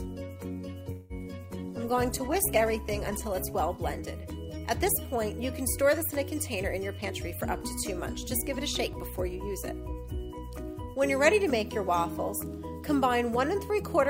I'm going to whisk everything until it's well blended. At this point, you can store this in a container in your pantry for up to two months. Just give it a shake before you use it. When you're ready to make your waffles, Combine one and three quarter